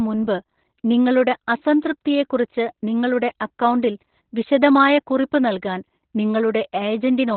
മുൻപ് നിങ്ങളുടെ അസംതൃപ്തിയെക്കുറിച്ച് നിങ്ങളുടെ അക്കൗണ്ടിൽ വിശദമായ കുറിപ്പ് നൽകാൻ നിങ്ങളുടെ ഏജന്റിനോട്